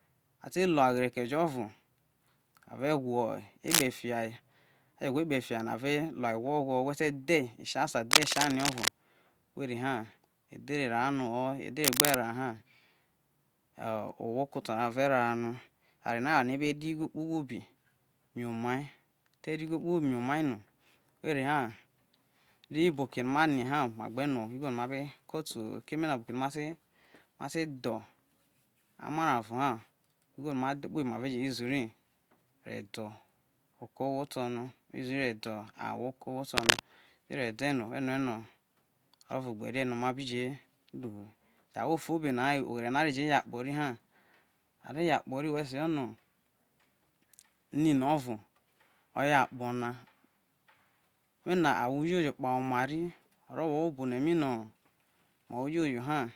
Te wa oghene ke jo̱ o̱vo are we̱ ekpe̱ fia a je̱ we̱ ekpe̱ fia are lua igwo gwo we̱ ta dhe̱ e isi asa dhie̱ e arie ore we rue̱ he edhere rana no o̱ edhere gbe ra na na owo̱ oko̱ oto ra re ha no̱, eware no̱ no eware no̱ ebe re igho kpokpobi mi omai, ete re igho kpo bi mi omai no we ri ha ri bo oku no ma rie ma be rue ema mo ugho no ma be ko tu uwo ho keme na bo oke no ma te dho amara oro na igho no noma dhe kpobi ma re je usi yi ro de̱ o oko owo to̱ orie, use̱ ye ro de awo oko̱ owo to no ewete re ye ro de̱ na were me no ovo gbe rie no̱ ma be je yo akpo ri ha are yo akpo ri wo se jo̱ ni ne o̱ro ni ne oro a are ye akpo na